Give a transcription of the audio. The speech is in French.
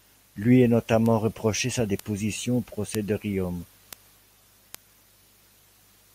Lui est notamment reproché sa déposition au procès de Riom.